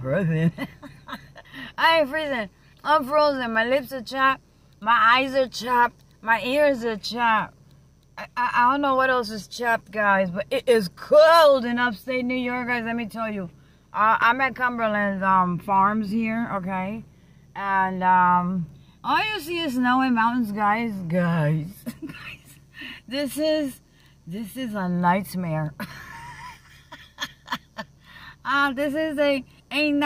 frozen. I ain't freezing. I'm frozen. My lips are chapped. My eyes are chapped. My ears are chapped. I, I, I don't know what else is chapped, guys, but it is cold in upstate New York, guys. Let me tell you. Uh, I'm at Cumberland um, Farms here, okay? And um, all you see is snow and mountains, guys. Guys, guys, this is this is a nightmare. uh, this is a a